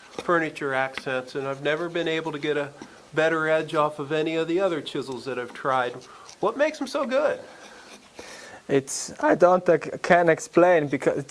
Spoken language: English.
furniture accents and I've never been able to get a better edge off of any of the other chisels that I've tried what makes them so good it's I don't I can explain because